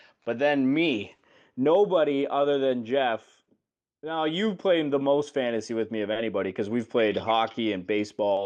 But then me, nobody other than Jeff. Now you played the most fantasy with me of anybody because we've played hockey and baseball